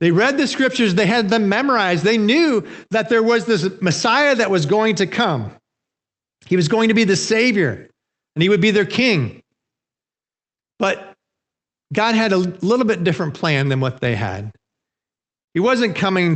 They read the scriptures, they had them memorized. They knew that there was this Messiah that was going to come. He was going to be the Savior, and he would be their King. But God had a little bit different plan than what they had. He wasn't coming